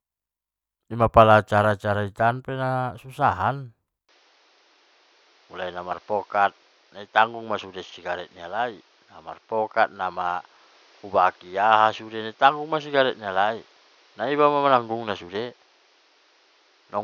inma pala acara-acara dihitaan pe nasusahan, mulai namarpokat itanggung ma sude sigaret ni halai. marpokat ibaki aha sude itanggung ma sude sigaret ni halai, naiba ma mananggung na sude, naung